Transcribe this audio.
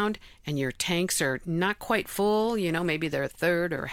and your tanks are not quite full, you know, maybe they're a third or